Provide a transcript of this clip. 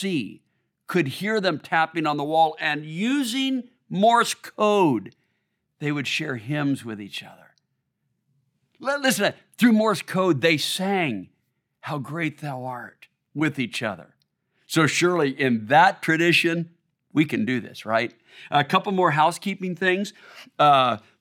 see could hear them tapping on the wall and using Morse code, they would share hymns with each other. Listen, through Morse code, they sang, How Great Thou Art, with each other. So, surely in that tradition, we can do this, right? A couple more housekeeping things. Uh,